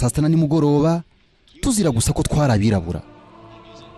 saa sita na nimugoroba tuzira gusa ko twari abirabura